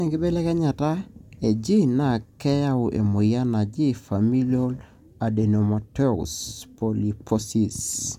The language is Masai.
enkibelekenyata egene na keyau emoyian naaji familial adenomatous polyposis(FAP)